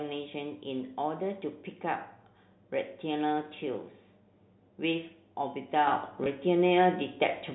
examination in order to pick up retinal tears with or without retinal detachment